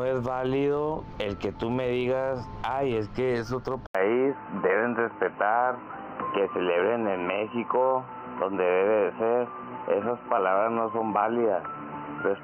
es válido el que tú me digas, ay, es que es otro país, deben respetar, que celebren en México donde debe de ser, esas palabras no son válidas.